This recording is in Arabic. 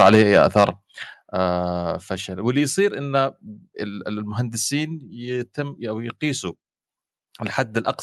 عليه اي اثار آه فشل واللي يصير ان المهندسين يتم او يقيسوا الحد الاقصى